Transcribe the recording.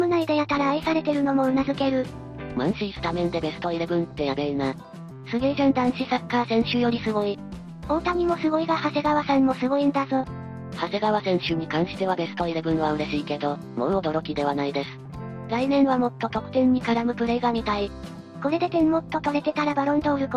ム内でやたら愛されてるのも頷ける。マンシースタメンでベスト11ってやべえな。すげえじゃん男子サッカー選手よりすごい。大谷もすごいが長谷川さんもすごいんだぞ。長谷川選手に関してはベスト11は嬉しいけど、もう驚きではないです。来年はもっと得点に絡むプレイが見たい。これで点もっと取れてたらバロンドール候